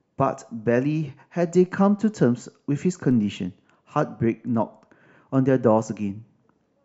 but barely had they come to terms with his condition heartbreak knocked on their doors again